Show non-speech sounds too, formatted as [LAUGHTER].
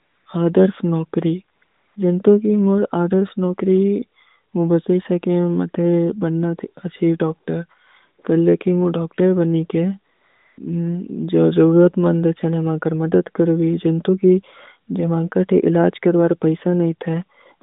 ଅଧର୍ସ ନୋକରୀ ଜିନ୍ତୋ କୀ ମୁର ଅଧର୍ସ ନୋକରୀ ମୁଝେ ବଚ୍ଚୀ ସକେ ମତେ ବନନା ଥୀ ଅଚ୍ଛୀ ଡକ୍ଟର କରଲେ କୀ ମୁଝେ ଡକ୍ଟର ବନୀ କେ। [HESITATION] ଜୋ ଜରୂରତ ମଂଦ ଚେନ ହମାକର ମଦଦ କରଭୀ ଜିନ୍ତୋ କୀ ଜିମାଂକର ଥୀ ଇଲାଜ କରଵାର ପୈସା ନହୀଂ ଥେ।